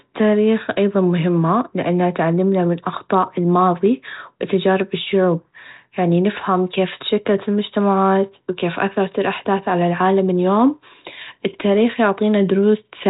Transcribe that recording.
التاريخ أيظا مهمه لأنها تعلمنا من أخطاء الماظي و تچارب الشعوب يعني نفهم كيف تشتت المچتمعات و كيف أثرت الأحداث على العالم اليوم التاريخ يعطينا دروس